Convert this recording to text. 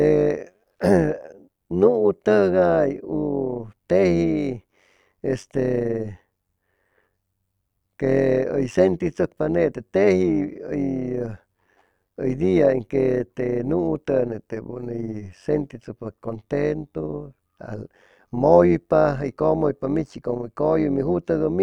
nu'u tugay teji que uy sentitsucpa nete teji uy día en que te nu'u tugay teb uy sentitsucpa cuntentu muypa uy cumuypa michi cumu uy cuyumi jutugu